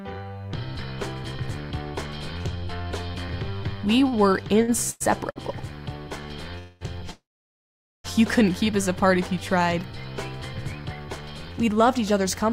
We were inseparable. You couldn't keep us apart if you tried. We loved each other's